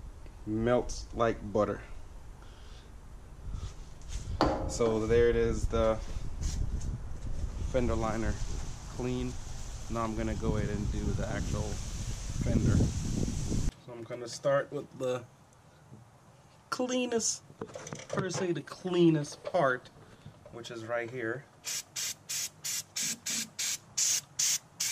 Melts like butter. So there it is, the fender liner clean. Now I'm gonna go ahead and do the actual fender. So I'm gonna start with the cleanest, per se the cleanest part, which is right here.